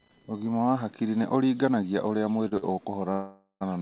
ũgima wa hakiri nĩ ũringanagia ũria mwĩri ũkũhũrana